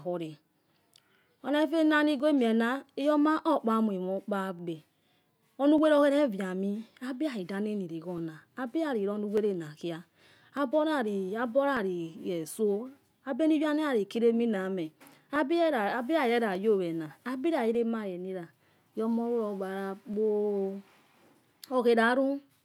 Onefena. nogumiena iyoma okpa muamo kpagbe unu uwele olehereuhiami. abiyalidanq ni likho na. abgali lonu uwele na lelua. abolali abolali so. abeni iwana. abeni iviana eyalikile aminayamo. qbiyali rwla wowena. abiyalilemalo nila. igomo olelulo uhalakpo oh. okhoyalu.